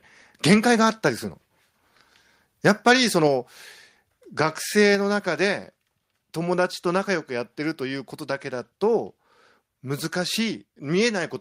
限界があったりするの。やっぱりその学生の中で友達と仲良くやってるということだけだと難しい、見えないこ